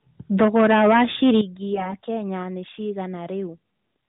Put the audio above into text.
thogora wa ciringi ya Kenya nĩ cigana rĩu